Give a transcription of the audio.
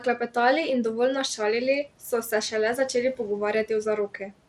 naklepetali in dovolj našalili, so se šele začeli pogovarjati o zaroki.